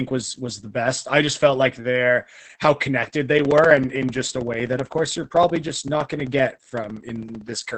was was the best. I just felt like they're how connected they were and in just a way that of course you're probably just not gonna get from in this current